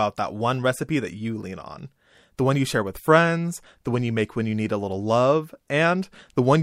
about that one recipe that you lean on the one you share with friends, the one you make when you need a little love, and the one